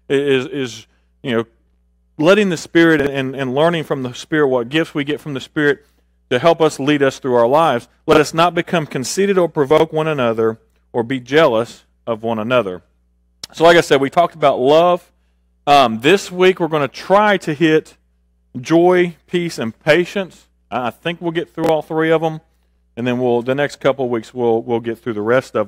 is is you know letting the Spirit and, and, and learning from the Spirit what gifts we get from the Spirit to help us lead us through our lives. Let us not become conceited or provoke one another or be jealous of one another. So, like I said, we talked about love. Um, this week, we're going to try to hit joy, peace, and patience. I think we'll get through all three of them, and then we'll the next couple weeks we'll we'll get through the rest of